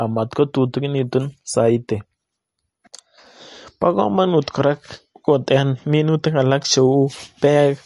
amatkotutukinitun soiti. Bo komonut kora ot en minutik alak cheu beek